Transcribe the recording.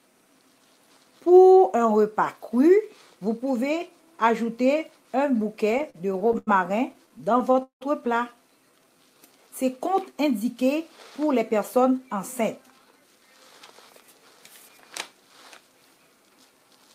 Pour un repas cru, vous pouvez ajouter un bouquet de romarin dans votre plat. C'est compte indiqué pour les personnes enceintes.